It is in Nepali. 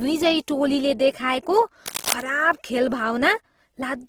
विजयी टोलीले देखाएको खराब खेलभावना